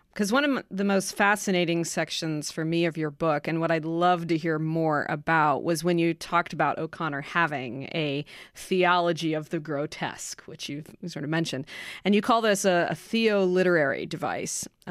because one of the most fascinating sections for me of your book, and what I'd love to hear more about, was when you talked about O'Connor having a theology of the grotesque, which you sort of mentioned. And you call this a, a theo literary device.